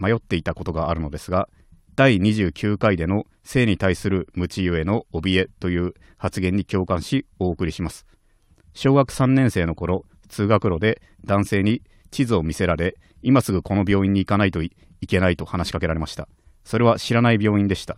迷っていたことがあるのですが第29回での性に対する無知ゆえの怯えという発言に共感しお送りします小学3年生の頃通学路で男性に地図を見せられ今すぐこの病院に行かないといけないと話しかけられましたそれは知らない病院でした